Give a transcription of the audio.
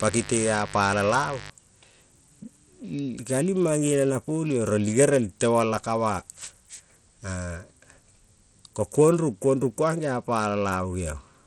paki te gea pala la-mo kaling mang-gene na poli oro li gerel tema la kava, ko kuondrung kuondrung kuang gea pala lamo geong